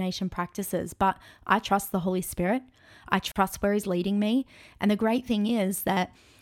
practices, but I trust the Holy Spirit. I trust where He's leading me. And the great thing is that